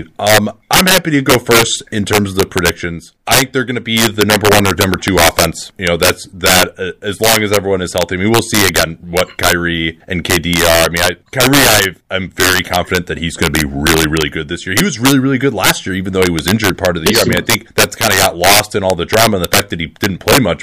Um, I'm happy to go first in terms of the predictions. I think they're going to be the number one or number two offense. You know, that's that uh, as long as everyone is healthy. I mean, we'll see again what Kyrie and KD are. I mean, I, Kyrie, I am very confident that he's going to be really, really good this year. He was really, really good last year, even though he was injured part of the year. I mean, I think that's kind of got lost in all the drama and the fact that he didn't play much.